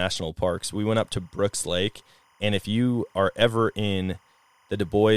national parks. We went up to Brooks Lake, and if you are ever in the Dubois